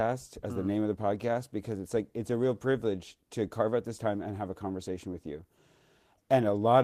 podcast, as mm. the name of the podcast, because it's like it's a real privilege to carve out this time and have a conversation with you. And a lot